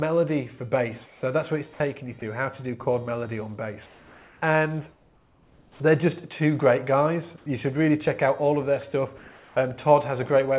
melody for bass. So that's what it's taking you through, how to do chord melody on bass. And they're just two great guys. You should really check out all of their stuff. Um, Todd has a great